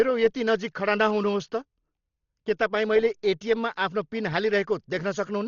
मेरो यति नजिक खडा नहुनुहोस् त! के तपाईँ मैले एटिएममा आफ्नो पिन हालिरहेको देख्न सक्नुहुन्न?